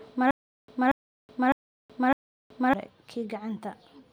"Mararka hore, kii gacanta."